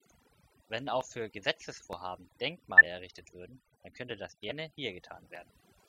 Wenn auch für Gesetzesvorhaben Denkmale errichtet würden, dann könnte das gerne hier getan werden.